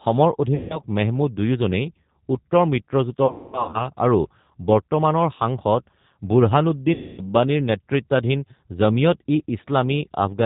যুদ্ধাধিপতি মেহমুদ দুয়োজনেই "উত্তৰ মিত্ৰজোঁট"-ৰ পৰা অহা আৰু বৰ্তমান সাংসদ বুৰহানুদ্দিন ৰাব্বানীৰ নেতৃত্বাধীন জমিয়ত-ই ইছলামী